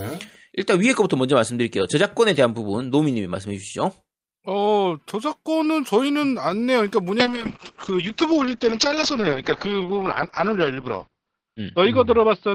일단 위에 거부터 먼저 말씀드릴게요. 저작권에 대한 부분 노미님이 말씀해 주시죠. 어, 저작권은 저희는 안 내요. 그러니까 뭐냐면 그 유튜브 올릴 때는 잘라서 내요. 그러니까 그 부분 안, 안 올려요, 일부러. 너희가 음. 들어봤어는